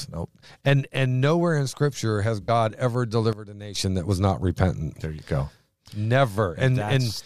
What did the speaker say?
Nope. And and nowhere in Scripture has God ever delivered a nation that was not repentant. There you go. Never. And that's and